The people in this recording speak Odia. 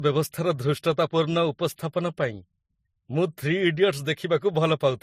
ବ୍ୟବସ୍ଥାର ଧୃଷ୍ଟତାପୂର୍ଣ୍ଣ ଉପସ୍ଥାପନ ପାଇଁ ମୁଁ "3 ଇଡିୟଟ୍ସ" ଦେଖିବାକୁ ଭଲପାଉଥିଲି।